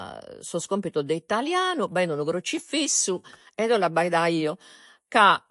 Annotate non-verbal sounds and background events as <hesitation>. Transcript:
<hesitation> sos compitos de italianu b'aiat unu cruzifissu ed eo l'abbaidaio ca